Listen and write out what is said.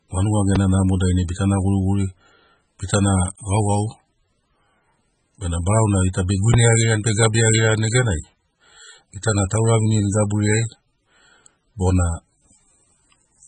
vanuga gena namo dainai bitana guriguri bitana gaugau benamo barau na guine iagirani be gabiragirani neganai gitana ta uravinirini gaburiai bona